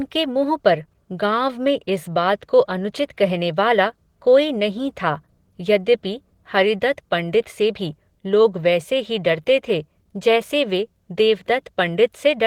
उनके मुँह पर, गाँव में इस बात को अनुचित कहने वाला, कोई नहीँ था, यद्यपि, हरिदत्त पण्डित से भी, लोग वैसे ही डरते थे, जैसे वे, देवदत्त पण्डित से